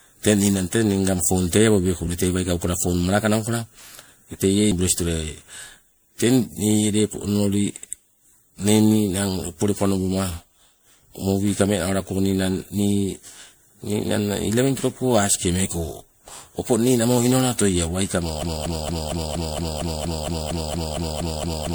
teng ninang ngang phone tee tei awobeko ule tei waikaukala phone malaka naukala teie bules toleai. Teng ni lepo onoli ni ninang pole panobama movie kame alako ninang ni eleven kilok alako aasike meko opong ninamo inola otoie waikamo